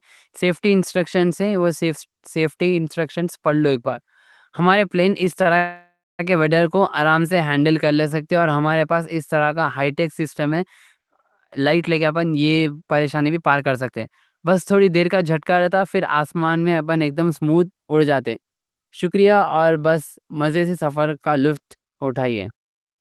سیفٹی انسٹرکشنز ہیں، وہ سیفٹی انسٹرکشنز پڑھ لو۔ ہمارے پلین اس طرح کے ویڈر کو آرام سے ہینڈل کر لے سکتا ہے اور ہمارے پاس اس طرح کا۔ ہائی ٹیک سسٹم ہے، لائٹ لے کے ہم یہ پریشانی بھی پار کر سکتے ہیں۔ بس تھوڑی دیر کا جھٹکا رہتا، پھر آسمان میں ہم اکدم سموتھ اُڑ جاتے ہیں۔ شکریہ اور بس مزے سے سفر کا لطف اٹھائیے۔